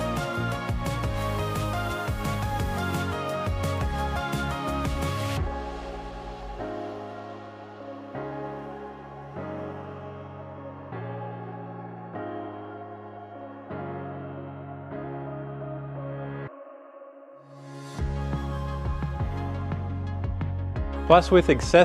Plus, with accessible